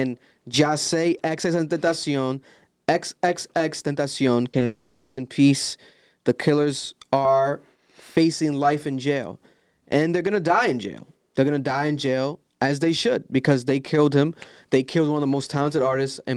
And Jahseh XX Tentacion, XXX Tentacion can in peace. The killers are facing life in jail, and they're gonna die in jail. They're gonna die in jail as they should because they killed him. They killed one of the most talented artists, in